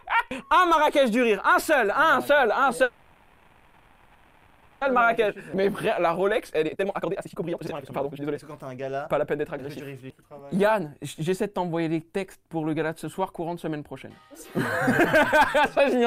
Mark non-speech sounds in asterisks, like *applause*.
Un Marrakech du rire, un seul, un seul, un seul Marrakech. Mais la Rolex, elle est tellement accordée à ces chicots brillantes. la question. Pardon, je suis désolé. Est-ce que quand t'as un gala, pas la peine d'être agressif. Yann, j'essaie de t'envoyer les textes pour le gala de ce soir, courant de semaine prochaine. *laughs* Ça, je m'y